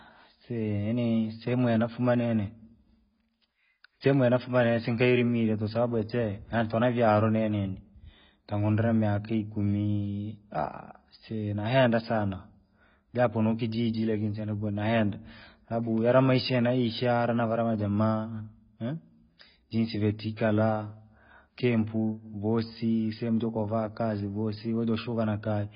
aisee yaani sehemu ya nafumaa nini, sehemu yene nafuma nini sikayirimira tuku sababu ya chee, yantunavyayaro ninini, tangundremea miaka ikumi! aisee nayenda sana, japo nokijiji lakini chinokuno nayenda, sababu yare maisha nayoishi hara na wase vajamaa. jinsii vee tiikala, kempu, vosi, sehemu jokovaa kazi vasiri vojishuka na kay-